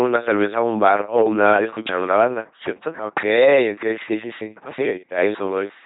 una cerveza, un bar o una escuchar una banda, ¿cierto? Ok, ok, sí, sí, sí. Ok, a eso voy.